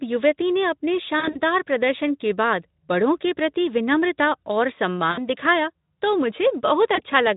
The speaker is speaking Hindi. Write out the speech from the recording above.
युवती ने अपने शानदार प्रदर्शन के बाद बड़ों के प्रति विनम्रता और सम्मान दिखाया तो मुझे बहुत अच्छा लगा।